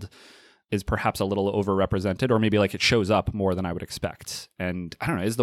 is perhaps a little overrepresented, or maybe like it shows up more than I would expect. And I don't know, is the